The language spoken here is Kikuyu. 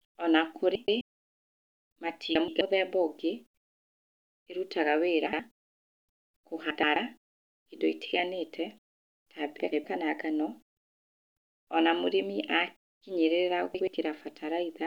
ona kũrĩ matinga mũthemba ũngĩ ũrutaga wĩra kũhanda indo itiganĩte ta mbembe kana ngano, ona mũrĩmi akinyĩrĩra gwĩkĩra bataraitha